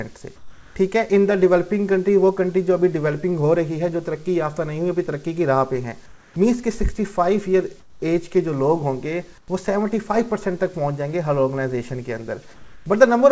से ठीक है इन द डेवलपिंग कंट्री वो कंट्री जो अभी डेवलपिंग हो रही है जो तरक्की याफ्ता नहीं हुई अभी तरक्की की राह पे हैं मीन्स के 65 ईयर एज के जो लोग होंगे वो 75 परसेंट तक पहुंच जाएंगे हर ऑर्गेनाइजेशन के अंदर बट द नंबर